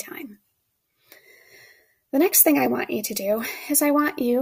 time. The next thing I want you to do is I want you